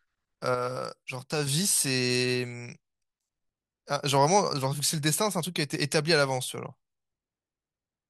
euh, genre, ta vie, c'est... ah, Genre vraiment, genre, vu que c'est le destin, c'est un truc qui a été établi à l'avance, tu vois. genre.